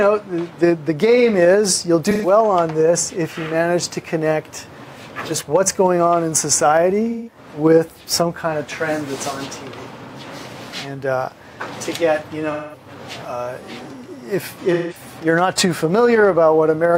know, the, the, the game is you'll do well on this if you manage to connect just what's going on in society with some kind of trend that's on TV. And uh, to get, you uh, if, you're not too familiar about what America